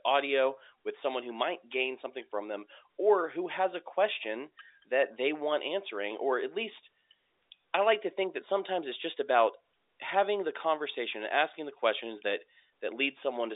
audio with someone who might gain something from them or who has a question that they want answering, or at least I like to think that sometimes it's just about having the conversation and asking the questions that that lead someone to